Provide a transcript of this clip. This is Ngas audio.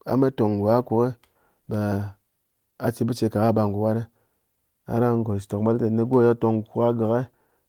a met tong ngo akuk a chɨn bice ka ɓe a bar ngo wat a dáng ngo shitok mwa lɨne go ye tong ko a gak